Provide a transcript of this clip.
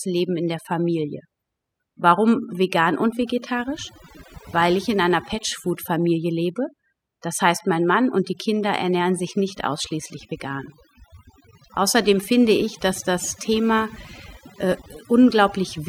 Leben in der Familie. Warum vegan und vegetarisch? Weil ich in einer Patchfood-Familie lebe – das heißt, mein Mann und die Kinder ernähren sich nicht ausschließlich vegan. Außerdem finde ich, dass das Thema äh, unglaublich